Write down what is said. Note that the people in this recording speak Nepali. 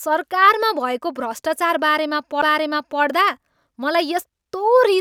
सरकारमा भएको भ्रष्टाचारबारेमा पढ्दा मलाई यस्तो